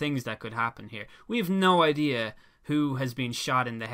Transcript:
things that could happen here. We have no idea who has been shot in the head,